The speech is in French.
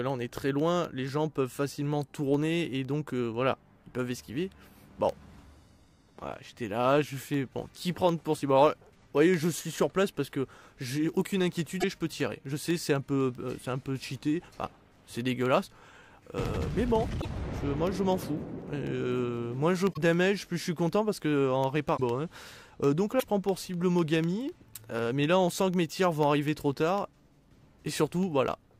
là on est très loin, les gens peuvent facilement tourner et donc euh, voilà, ils peuvent esquiver. Bon, voilà, j'étais là, je fais, bon, qui prendre pour cible Alors, vous voyez, je suis sur place parce que j'ai aucune inquiétude, je peux tirer. Je sais, c'est un peu, euh, c'est un peu cheaté, c'est dégueulasse, euh, mais bon, moi je m'en fous. Euh, moi moins je damage, plus je suis content parce que en réparation bonbon. Hein. Euh, donc prends pour cible Mogami, mais là on sent que mes tirs vont arriver trop tard. Et surtout, voilà.